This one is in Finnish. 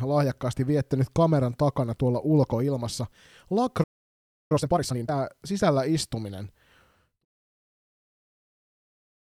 lahjakkaasti viettänyt kameran takana tuolla ulkoilmassa lakrossen parissa, niin tämä sisällä istuminen tuntuu kuumottavalta. Joo,